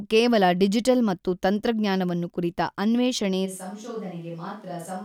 ಕೇವಲ ಡಿಜಿಟಲ್ ಮತ್ತು ತಂತ್ರಜ್ಞಾನವನ್ನು ಕುರಿತ ಅನ್ವೇಷಣೆ ಸಂಶೋಧನೆಗೆ ಮಾತ್ರ